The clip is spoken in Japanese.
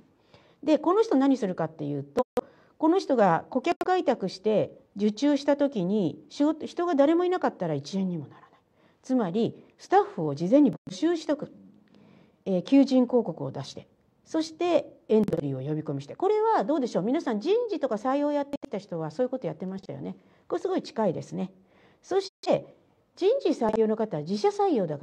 でこの人何するかっていうとこの人が顧客開拓して受注した時に仕事人が誰もいなかったら1円にもならないつまりスタッフを事前に募集しとく、えー、求人広告を出してそしてエントリーを呼び込みしてこれはどうでしょう皆さん人事とか採用やってきた人はそういうことやってましたよねこれすごい近いですねそして人事採用の方は自社採用だか